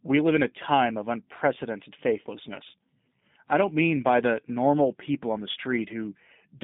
We live in a time of unprecedented faithlessness. I don't mean by the normal people on the street who